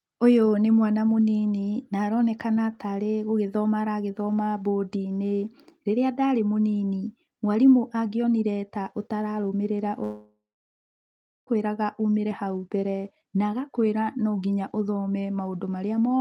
Ũyũ nĩ mwana mũnini, na aronekana tarĩ gũgĩthoma aragĩthoma bũndi-inĩ. Rĩrĩa ndarĩ mũnini, mwarimũ angĩonire ta ũtararũmĩrĩra kwĩraga uumĩre hau mbere na agakwĩra no nginya ũthome maũndũ marĩa